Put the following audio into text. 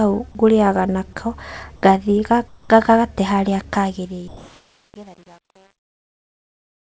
kau nguriaga nako, ngathiĩ ngagate harĩa kagĩrĩire, nĩgetha ndigakorwo ngĩthũkia marĩa